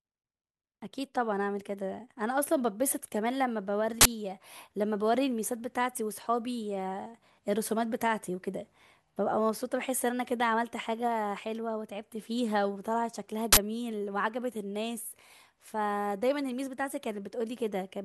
اكيد طبعا اعمل كده انا اصلا بتبسط كمان لما بوري لما بوري الميسات بتاعتي وصحابي الرسومات بتاعتي وكده ببقى مبسوطة بحس ان انا كده عملت حاجة حلوة وتعبت فيها وطلعت شكلها جميل وعجبت الناس فدايما الميس بتاعتي كانت بتقولي كده كانت